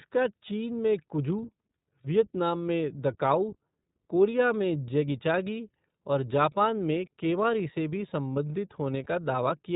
इसका चीन में कुजू, वियतनाम में दॅ काऊ, कोरिया में जेगिचागी और जापान में केमारी से भी संबंधित होने का दावा किया